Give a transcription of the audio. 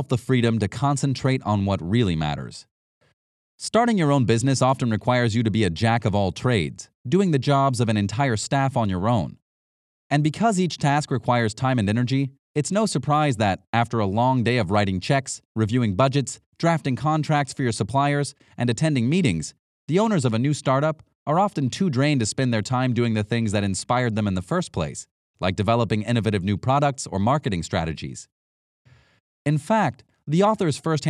the freedom to concentrate on what really matters. Starting your own business often requires you to be a jack of all trades, doing the jobs of an entire staff on your own. And because each task requires time and energy, it's no surprise that, after a long day of writing checks, reviewing budgets, drafting contracts for your suppliers, and attending meetings, the owners of a new startup are often too drained to spend their time doing the things that inspired them in the first place like developing innovative new products or marketing strategies. In fact, the author's firsthand